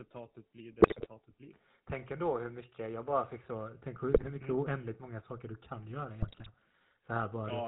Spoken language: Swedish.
resultatet bli det resultatet blir. Tänk ändå hur mycket, jag bara fick så, tänk hur, hur mycket mm. oändligt många saker du kan göra egentligen. Så här bara.